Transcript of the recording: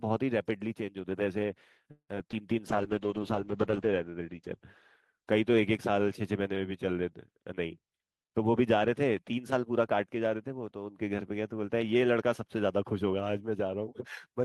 बहुत ही rapidly change होते थे ऐसे तीन तीन साल में दो दो साल में बदलते रहते थे टीचर कई तो एक एक साल छः छः महीने में भी चल देते अ, नहीं तो वो भी जा रहे थे तीन साल पूरा काट के जा रहे थे वो तो उनके घर पे गया तो बोलता है ये लड़का सबसे ज्यादा खुश होगा आज मैं जा रहा हूँ